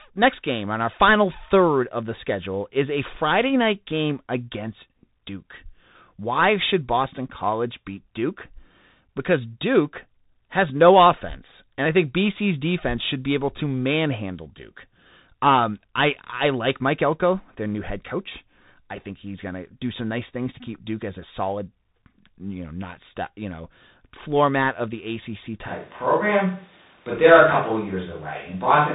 next game on our final third of the schedule is a Friday night game against Duke. Why should Boston College beat Duke? Because Duke has no offense, and I think BC's defense should be able to manhandle Duke. Um, I I like Mike Elko, their new head coach. I think he's gonna do some nice things to keep Duke as a solid, you know, not st- you know, floor mat of the ACC type program but they're a couple years away. And Boston